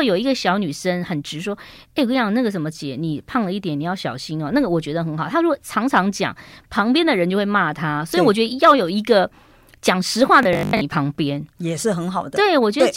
有一个小女生很直说，哎，我讲那个什么姐，你胖了一点，你要小心哦。那个我觉得很好。她如果常常讲，旁边的人就会骂她。所以我觉得要有一个讲实话的人在你旁边也是很好的。对，我觉得